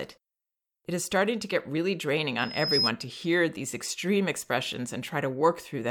It is starting to get really draining on everyone to hear these extreme expressions and try to work through